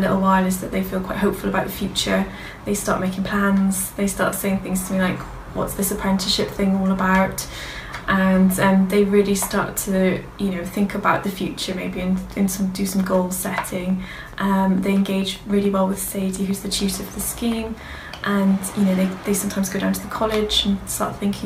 little while is that they feel quite hopeful about the future they start making plans they start saying things to me like what's this apprenticeship thing all about and um, they really start to you know think about the future maybe and, some, do some goal setting um, they engage really well with Sadie who's the tutor for the scheme and you know they, they sometimes go down to the college and start thinking